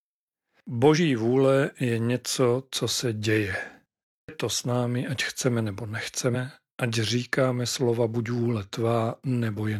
Boží vůle je něco, co se děje. to s námi, ať chceme nebo nechceme, ať říkáme slova buď vůle tvá, nebo je